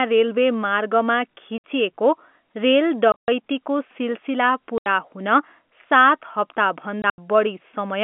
railway मार्गमा खिचिएको rail डकैतीको सिलसिला पुरा हुन सात हप्ताभन्दा बढी समय